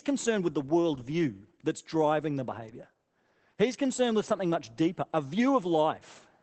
concerned with the worldview that's driving the behavior. He's concerned with something much deeper a view of life,